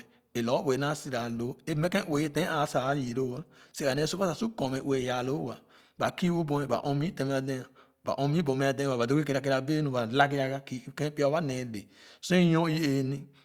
é lorgor ue naa sira a loo mɛ ue ten sa a yii loo siga su ba sa su kɔnme ue yaa loo waa ba kii bu bue ba ɔn mii tega dee ba ɔn mii bɔn mɛ ah dee doo gih kerakera bee nu ba lagii gah kii kan pya wa nee le sor onyor e-ee ni